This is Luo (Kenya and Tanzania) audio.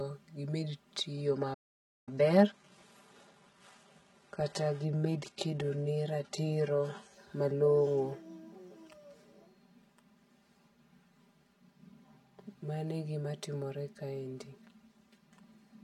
gimed tiyo maber kata gimed kedo ne ratiro malong'o. Manegima timore kaendi.